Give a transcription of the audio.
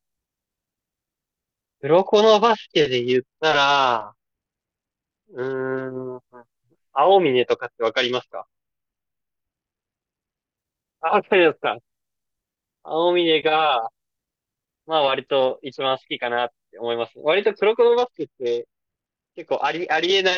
黒子のバスケで言ったら、うーん。青峰とかってわかりますかあ、わかりますか青峰が、まあ割と一番好きかなって思います。割とクロコロバスケって結構あり、ありえな